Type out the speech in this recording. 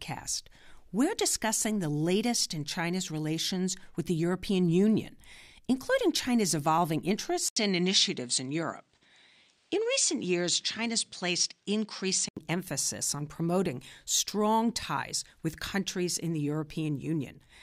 Podcast, we're discussing the latest in China's relations with the European Union, including China's evolving interests and initiatives in Europe. In recent years, China's placed increasing emphasis on promoting strong ties with countries in the European Union